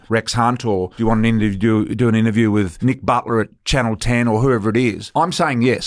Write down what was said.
Rex Hunt or do you want an interview do, do an interview with Nick Butler at Channel 10 or whoever it is? I'm saying yes